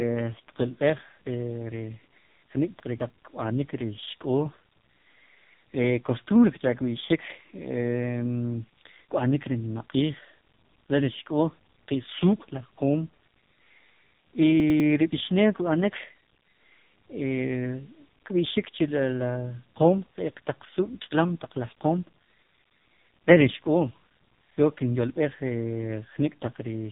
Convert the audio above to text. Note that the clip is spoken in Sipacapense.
xtiq yolb'ej ri jnik'ri taq kb'anik ri xk'oo ri kostumbre cha kb'i'xik e kb'nik ri nima q'iij re ri xk'o suuk'laj qoom i ri b'iix neem kb'anik kb'ixik chu ri la qoom k'eq taq suuk'tz'lom laj taq qoom re ri xk'oo yo kinyolb'ej ri jnik' taq ki'